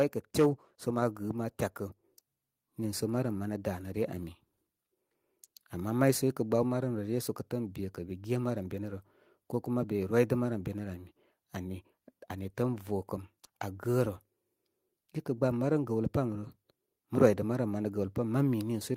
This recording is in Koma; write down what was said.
Nak tew sə ma gɨ tyakə nii sə marəm mana danə ryə ani. Ama may so ikə gbaw marəm rə ryə səkə təə ən be kə be gé marəm be nə rə. Ko kuma be rwidə marəm benərə ani ani. Ani təəm vokəm. Agərə. Ikə gbam marəm gəwlə pam rə, mə rwidə marəm manə gaw lə pam mə mi niisə i